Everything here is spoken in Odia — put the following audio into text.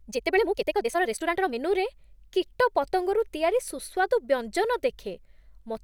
ଯେତେବେଳେ ମୁଁ କେତେକ ଦେଶର ରେଷ୍ଟୁରାଣ୍ଟର ମେନୁରେ କୀଟପତଙ୍ଗରୁ ତିଆରି ସୁସ୍ୱାଦୁ ବ୍ୟଞ୍ଜନ ଦେଖେ,